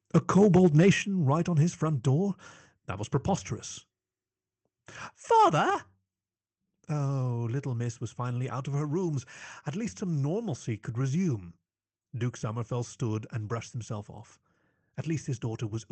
A kobold nation right on his front door? That was preposterous. Father! Oh, little miss was finally out of her rooms. At least some normalcy could resume. Duke Somerfell stood and brushed himself off. At least his daughter was